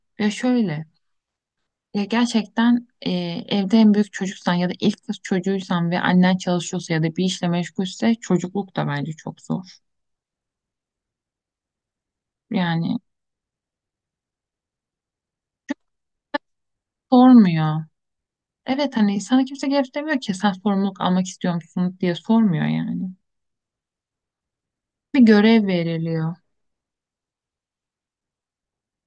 ya şöyle ya gerçekten e, evde en büyük çocuksan ya da ilk kız çocuğuysan ve annen çalışıyorsa ya da bir işle meşgulse çocukluk da bence çok zor. Yani sormuyor. Evet hani sana kimse gelip demiyor ki sen sorumluluk almak istiyor musun diye sormuyor yani. Bir görev veriliyor.